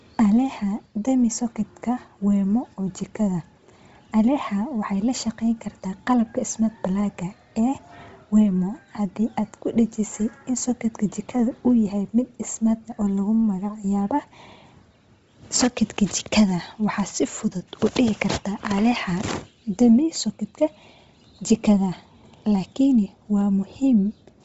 alexa dami sokotka wemo ee jikadha